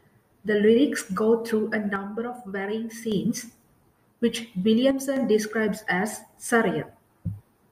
The lyrics go through a number of varying scenes, which Williamson describes as surreal.